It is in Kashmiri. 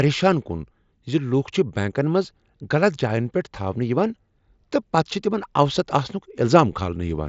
پریشان کن زِ لوٗکھ چھِ بنٛکن منٛز غلط جاین پٮ۪ٹھ تھاونہٕ یوان تہٕ پتہٕ چُھ تِمن اوسط آسنُك الزام كھالنہٕ یوان